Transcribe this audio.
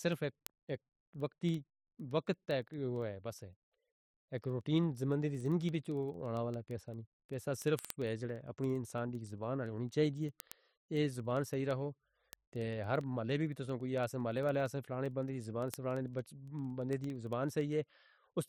صرف ایک وقتی وقت تک ہے بس ہے۔ ایک روٹین زمانی دی زندگی بچوں رہنا والا پیسہ نہیں، پیسہ صرف اپنی انسان دی زبان نال ہونی چاہیے۔ یہ زبان صحیح رہو، ہر ملے بھی تساں کوئی آسے ملے والے آسے فلانے بندے دی زبان صحیح ہے، اس